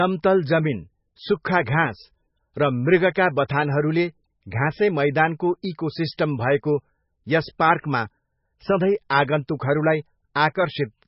समतल जमिन, सुख्खा घाँस र मृगका बथानहरूले घाँसे मैदानको इकोसिस्टम भएको यस पार्कमा सधैँ आगन्तुकहरूलाई आकर्षित